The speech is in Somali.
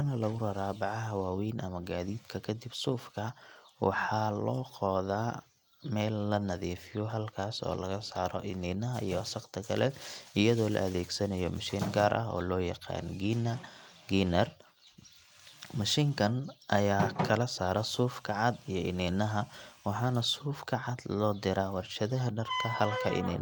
lagu raraa bacaha waweyn iyo gadiidka, suufka waxaa loo qooda meel lanadiifiyo taas oo laga saaro wasaqda ayado la adeegsanaayo mashiin gaar ah, mashinkan ayaa kala saara suufka cad iyo ininaha, suufka cad loo diraa warshadaha darka halka ininaha